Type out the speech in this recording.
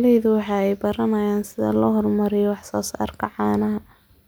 ayaa baranaya sida loo horumariyo wax soo saarka caanaha.